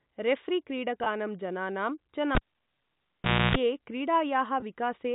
referee क्रीडकानम्, जनानां च ये क्रीडायाः विकासे